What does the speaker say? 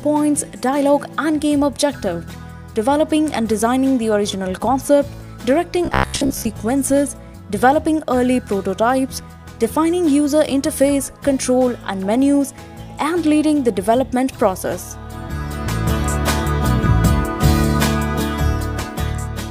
points, dialogue and game objective, developing and designing the original concept, directing action sequences, developing early prototypes, defining user interface, control and menus, and leading the development process.